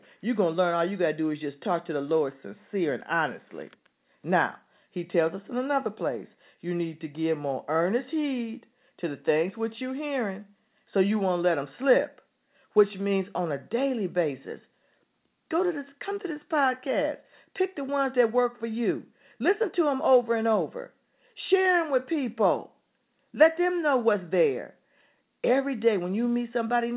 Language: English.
You're going to learn all you got to do is just talk to the Lord sincere and honestly. Now, he tells us in another place, you need to give more earnest heed to the things which you're hearing so you won't let them slip, which means on a daily basis. Go to this, come to this podcast. Pick the ones that work for you. Listen to them over and over. Share them with people. Let them know what's there. Every day when you meet somebody